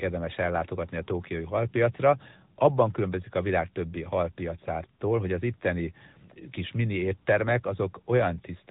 érdemes ellátogatni a tokiói halpiacra. Abban különbözik a világ többi halpiacától, hogy az itteni kis mini éttermek, azok olyan tiszták,